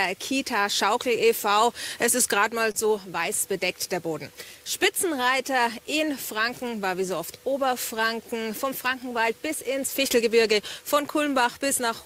Kita Schaukel e.V. Es ist gerade mal so weiß bedeckt der Boden. Spitzenreiter in Franken war wie so oft Oberfranken. Vom Frankenwald bis ins Fichtelgebirge, von Kulmbach bis nach